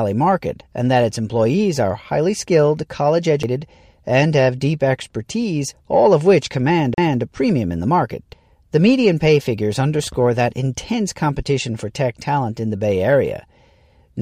market, and that its employees are highly skilled, college educated, and have deep expertise, all of which command a premium in the market. The median pay figures underscore that intense competition for tech talent in the Bay Area.